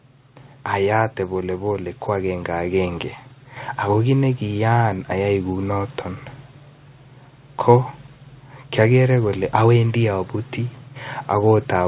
ayaate pole pole ko angenge ngenge ako kit nekiyaan ayay kouu noton ko kiyogere kole owendi obutii ako kot